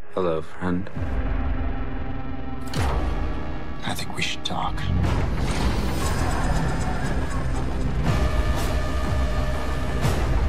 Hello, friend. I think we should talk.